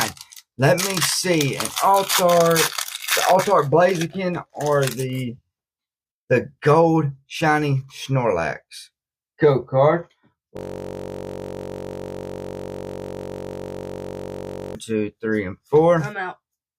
let me see an Altar, the Altar Blaziken or the the gold shiny Snorlax. Go card. What two, three, and four. I'm out.